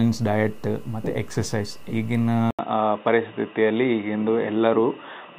balance diet ಮತ್ತು exercise ಈಗಿನ ಪರಿಸ್ಥಿತಿಯಲ್ಲಿ ಈಗಿಂದು ಎಲ್ಲರೂ